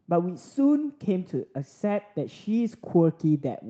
but we soon came to accept that she is quirky that